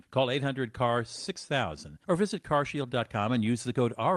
Call 800 CAR 6000 or visit carshield.com and use the code